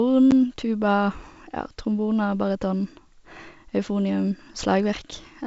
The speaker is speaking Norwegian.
horn, tuba, ja, tromboner, baryton, eufonium, slagverk